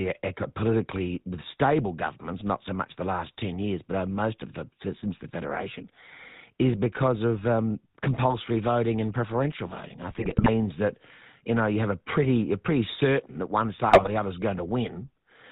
politically with stable governments, not so much the last 10 years, but oh, most of the, since the Federation, is because of um, compulsory voting and preferential voting. I think it means that you know you have a pretty you're pretty certain that one side or the other is going to win,